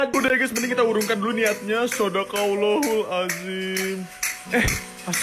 udah ya guys mending kita urungkan dulu niatnya sodakaulahul Azim eh